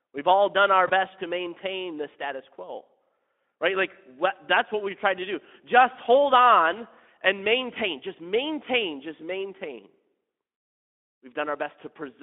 We've all done our best to maintain the status quo, right? Like, what, that's what we've tried to do. Just hold on and maintain. Just maintain. Just maintain. We've done our best to preserve